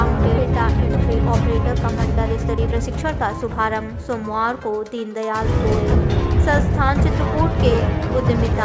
accountant data entry operator का मंडल स्तरीय प्रशिक्षण का शुभारंभ सोमवार को दीनदयाल संस्थान चित्रकूट के उद्यमिता